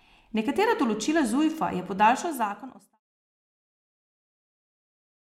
Nekatera določila Zujfa je podaljšal zakon o starševskem varstvu in družinskih prejemkih.